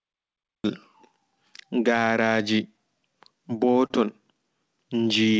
gaaraaji ɓooton njiɓa